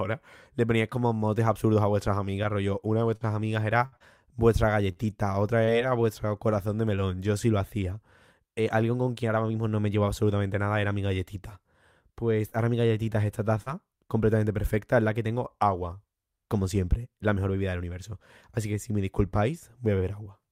ahora, le poníais como motes absurdos a vuestras amigas, rollo. Una de vuestras amigas era vuestra galletita, otra era vuestro corazón de melón. Yo sí lo hacía. Eh, alguien con quien ahora mismo no me llevo absolutamente nada era mi galletita. Pues ahora mi galletita es esta taza, completamente perfecta, en la que tengo agua. Como siempre, la mejor bebida del universo. Así que si me disculpáis, voy a beber agua.